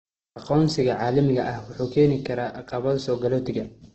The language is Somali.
Aqoonsiga caalamiga ah wuxuu u keeni karaa caqabado soogalootiga.